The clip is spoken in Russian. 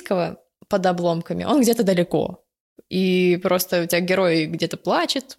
близкого под обломками, он где-то далеко. И просто у тебя герой где-то плачет,